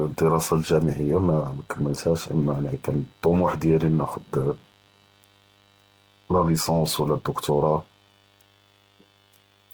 אדראסה אלג’אמעה מא מכמלתהאש ר’ע’ם אנה כאן אלטמוח דיאלי נאח’ד לא ליסונס ו לא אלדוקטורה